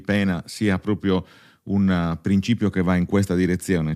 pena sia proprio un eh, principio che va in questa direzione,